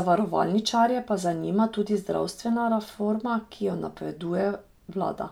Zavarovalničarje pa zanima tudi zdravstvena reforma, ki jo napoveduje vlada.